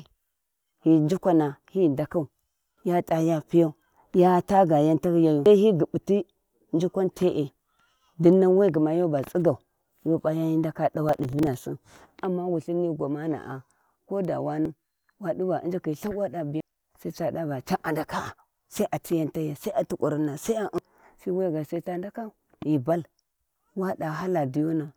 ghi njukwana ya tat’a ya piyan to hi ndakau ya ta ga yau tihiyayu sai hi guɓɓuti jukwa tee dinnan we gma yaba tsiggau, uo p’a yau hi ndaka dawa di Vinasin amma wulhin ni gwamana’a wa nahusin, wa divu njikhi lthawi wa da biya sai diva njikhi lthawi da biyu kaza, sai ta dava can a ndakaa sai a tiyau tahiyi Sai ci ti kurinna sai a un tiwuya ga sai ta ndaka kwi bal wada hala dijuna